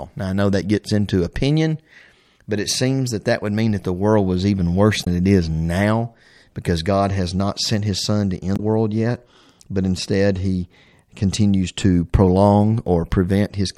Now, I know that gets into opinion, but it seems that that would mean that the world was even worse than it is now because God has not sent his son to end world yet, but instead he continues to prolong or prevent his